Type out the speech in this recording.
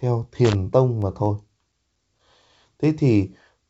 theo thiền tông mà thôi thế thì